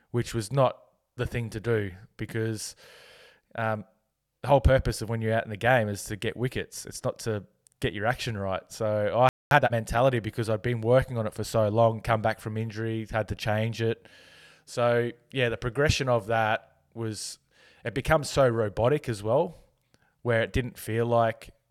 which was not the thing to do because um, the whole purpose of when you're out in the game is to get wickets. It's not to get your action right. So I had that mentality because I'd been working on it for so long, come back from injury, had to change it. So yeah, the progression of that was it becomes so robotic as well, where it didn't feel like